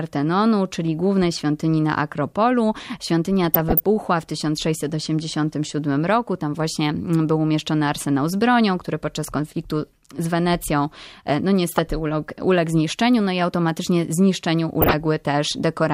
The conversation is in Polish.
Partenonu, czyli głównej świątyni na Akropolu. Świątynia ta wybuchła w 1687 roku. Tam właśnie mm, był umieszczony arsenał z bronią, który podczas konfliktu z Wenecją, e, no niestety uległ, uległ zniszczeniu, no i automatycznie zniszczeniu uległy też